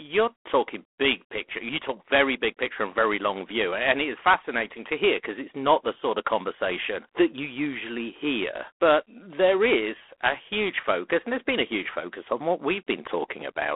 you're talking big picture. You talk very big picture and very long view. And it is fascinating to hear because it's not the sort of conversation that you usually hear. But there is a huge focus, and there's been a huge focus on what we've been talking about